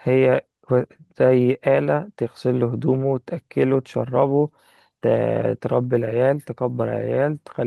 هي زي آلة تغسل له هدومه تأكله تشربه ت- تربي العيال تكبر العيال تخلي